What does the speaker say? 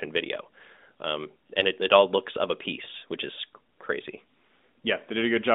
video. Um, and it, it all looks of a piece, which is crazy. Yeah, they did a good job